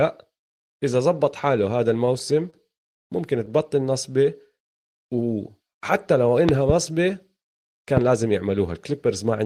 لا اذا زبط حاله هذا الموسم ممكن تبطل نصبه وحتى لو انها نصبه كان لازم يعملوها الكليبرز ما